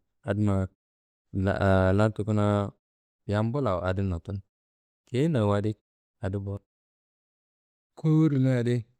Adi ma la- lartu kuna yam bullawa adi nottunu, keyendewa adi, adi bo. Kowu rimia adi